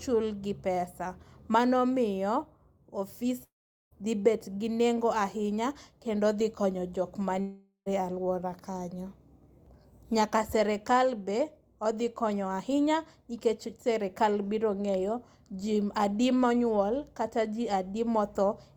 nochul gi pesa. Mano omiyo office dhi bet gi nengo ahinya. Kendo dhi konyo jokma e alwora kanyo. Nyaka sirkal be odhi konyo ahinya, nikech sirkal biro ngéyo ji adi ma onyuol, kata ji adi motho